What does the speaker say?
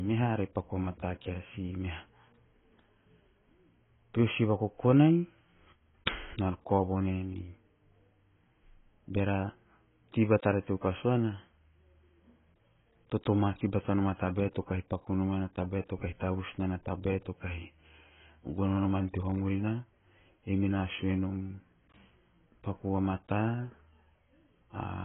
meha are paku vamata kie si meha. O peho si vakokonai na kao no naenei beara tei batara teo kasuana, to make batanomm a tabae to kahi paku noman teo vamurina, ei mena guei nom a